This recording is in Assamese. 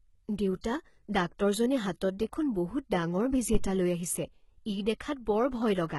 দেউতা, ডাক্তৰজনে হাতত দেখোন বহুত ডাঙৰ বেজী এটা লৈ আহিছে। ই দেখাত বৰ ভয়লগা।